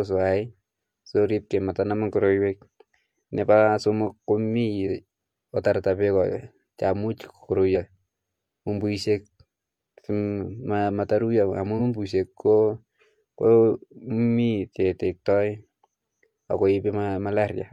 simanamak korotwek ako sapos ketarta peko chemuch koruyo mbu amun ipu malaria.